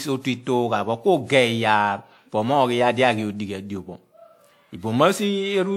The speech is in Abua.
esi otuituugh pho ku geh, iyaar mo omoogh iyaar di a ghi odi ghi adiopho iboom a si